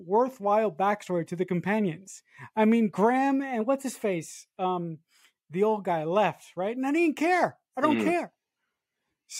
worthwhile backstory to the companions. I mean, Graham and what's his face? Um, the old guy left, right? And I didn't care. I don't mm care.